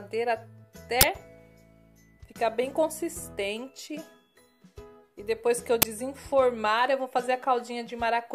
geladeira até ficar bem consistente. E depois que eu desenformar, eu vou fazer a caldinha de maracujá